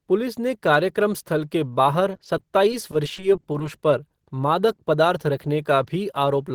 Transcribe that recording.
police ने कार्यक्रम स्थल के बाहर सत्ताईस वर्षीय पुरुष पर मादक पदार्थ रखने का भी आरोप